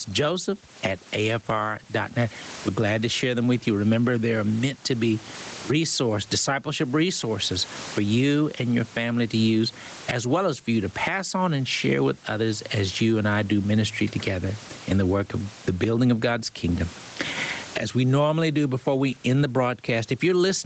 joseph at afr.net. We're glad to share them with you. Remember, they're meant to be resource, discipleship resources for you and your family to use, as well as for you to pass on and share with others as you and I do ministry together in the work of the building of God's kingdom. As we normally do before we end the broadcast, if you're listening